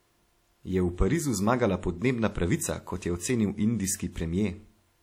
Je v Parizu zmagala podnebna pravica, kot je ocenil indijski premier?